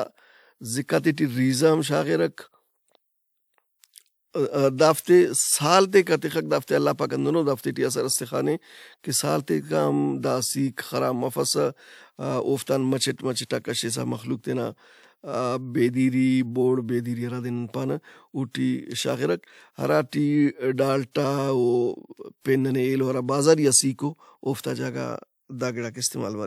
زِکاتے ٹی رِیزہ ہم شاغِرہ۔ دافتے سال تیکا تخک دافتے اللہ پاک ہندنو دافتے ٹی اثرئس تخانے کہ سال تیکام دا سِیک خراب مفسہ۔ اوفت ان مچٹ مچٹ آ کشسہ مخلوق تینا آ- بیدیری بوڑ بیدیری ہرادے نن پانہ اوٹی شاغِرہ۔ ہراٹی ڈالٹا او پین ننے ایلو ہرا بازاریئا سِیک اواوفتا جاگہ دا گڑاک استعمال